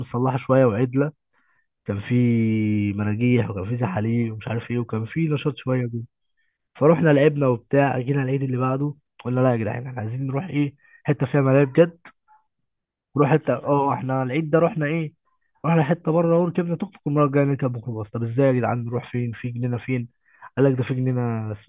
متصلحه شويه وعدله كان في مراجيح وكان في زحاليق ومش عارف ايه وكان في نشاط شويه جدا فروحنا لعبنا وبتاع جينا العيد اللي بعده قلنا لا يا جدعان احنا عايزين نروح ايه حته فيها ملاهي بجد نروح حته اه احنا العيد ده رحنا ايه رحنا حته بره وركبنا توك توك المره الجايه نركب ميكروباص طب ازاي يا جدعان نروح فين في جنينه فين قال لك ده في جنينه اسمها